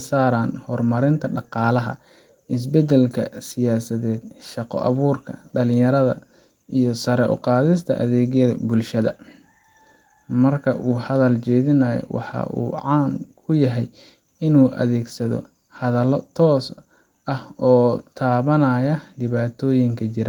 saaraan horumarinta dhaqaalaha, isbeddelka siyaasadeed, shaqo abuurka dhalinyarada, iyo sare u qaadista adeegyada bulshada. Marka uu hadal jeedinayo, waxa uu caan ku yahay inuu adeegsado hadallo toos ah oo taabanaya dhibaatooyinka jira,